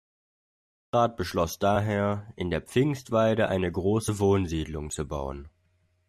Stadtrat beschloss daher, in der Pfingstweide eine große Wohnsiedlung zu bauen.